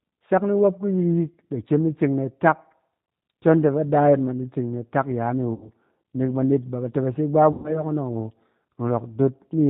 sak niwob kuyik-yik ida kyem itseng na atak kyɔnte ba dayit man ba tseng na tak yaame awo nek banet ba bate ba se gbagba yɔkɔnɔng awo, nrɔk doot mi